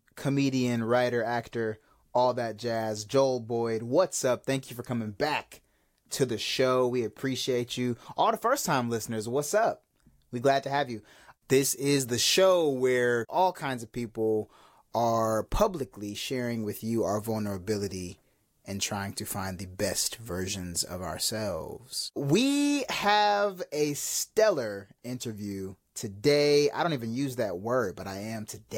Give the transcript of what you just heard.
comedian, writer, actor, all that jazz. Joel Boyd, what's up? Thank you for coming back to the show. We appreciate you. All the first time listeners, what's up? We glad to have you. This is the show where all kinds of people are publicly sharing with you our vulnerability and trying to find the best versions of ourselves. We have a stellar interview today. I don't even use that word, but I am today